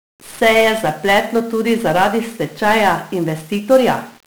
Se je zapletlo tudi zaradi stečaja investitorja?